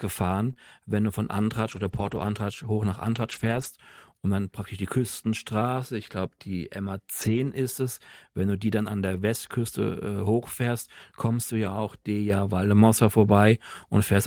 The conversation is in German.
gefahren, wenn du von Antratsch oder Porto Antratsch hoch nach Antratsch fährst und dann praktisch die Küstenstraße, ich glaube die MA10 ist es, wenn du die dann an der Westküste äh, hochfährst, kommst du ja auch Deja Valdemossa vorbei und fährst